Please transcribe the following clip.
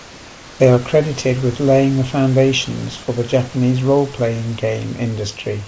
They are credited with laying the foundations for the Japanese role-playing game industry.